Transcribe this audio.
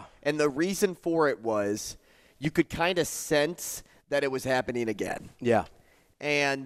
And the reason for it was you could kind of sense that it was happening again. Yeah. And